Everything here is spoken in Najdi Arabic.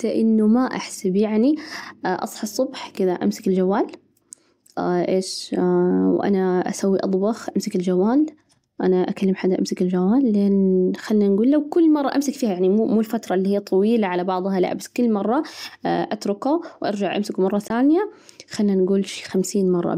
إنه ما أحسب يعني أصحى الصبح كذا أمسك الجوال إيش؟ وأنا أسوي أطبخ أمسك الجوال، أنا أكلم حدا أمسك الجوال لين خلنا نجول لو كل مرة أمسك فيها يعني مو مو الفترة اللي هي طويلة على بعضها، لابس مرة أتركه وأرجع أمسكه مرة ثانية، خلنا نقول شي خمسين مرة